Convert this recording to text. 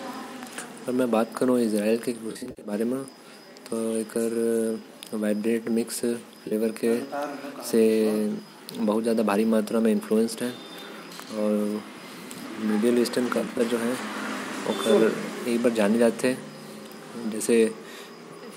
इजराइल मन के बात करब तो एमन जाने जाथे। अपन वाइब्रेंट फ्लेवर के वजह से। इजराइल के प्रमुख